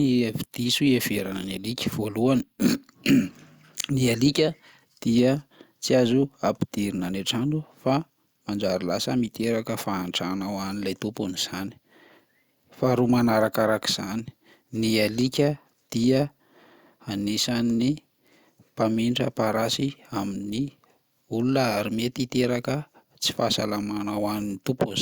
ny hevi-diso iheverana ny alika: voalohany ny alika dia tsy azo ampidirina any an-trano fa manjary lasa miteraka fahantrana ho an'ilay tompony zany, faharoa manarakarak'izany ny alika dia anisan'ny mpamindra parasy amin'ny olona ary mety hiteraka tsy fahasalamana ho an'ny tompony